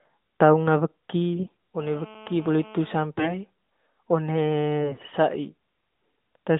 wa weki na one weki sampai one saii te